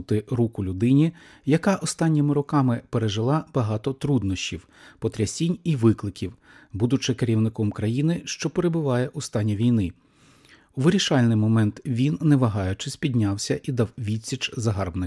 руку людині, яка останніми роками пережила багато труднощів, потрясінь і викликів, будучи керівником країни, що перебуває у стані війни вирішальний момент він, не вагаючись, піднявся і дав відсіч загарбникам,